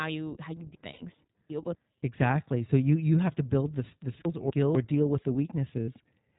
you how you deal with things. Exactly. So you you have to build the the skills or deal with the weaknesses,